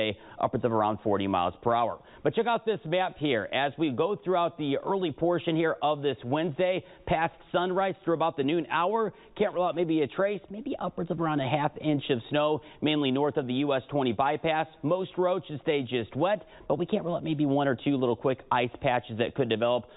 today, upwards of around 40 miles per hour. But check out this map here as we go throughout the early portion here of this Wednesday, past sunrise through about the noon hour. Can't rule out maybe a trace, maybe upwards of around a half inch of snow, mainly north of the US 20 bypass. Most roads should stay just wet, but we can't rule out maybe one or two little quick ice patches that could develop